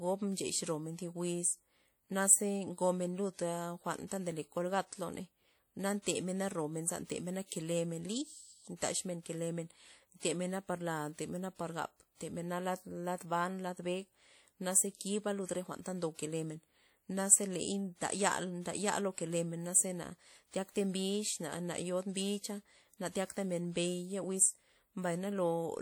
gob nxex romen thi wiz, naze ngomen lud a jwa'n ta ndole kolgat loney na ntemena romen za ntemena kelemen lij taxmen kelemen temena par la temena par gap temena par lad- lad ban lad bej naze kiba lud re jwa'n ndob kelemen naze len ndaya ya lo kelemen ze na tyaktey mbix na yod mbicha na tyak tamen mbey ye wiz mbay na lo-